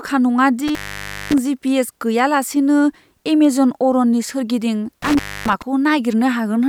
रोखा नङा दि जी.पी.एस. गैयालासेनो एमेज'न अरननि सोरगिदिं नागिरनो हागोन